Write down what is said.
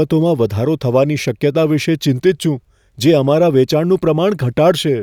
કિંમતોમાં વધારો થવાની શક્યતા વિશે ચિંતિત છું, જે અમારા વેચાણનું પ્રમાણ ઘટાડશે.